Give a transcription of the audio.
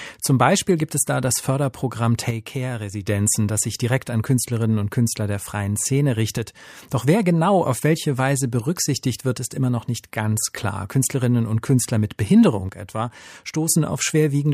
Zum Beispiel gibt es da das Förderprogramm Take Care Residenzen, das sich direkt an Künstlerinnen und Künstler der freien Szene richtet. Doch wer genau auf welche Weise berücksichtigt wird, ist immer noch nicht ganz klar. Künstlerinnen und Künstler mit Behinderung etwa stoßen auf schwerwiegende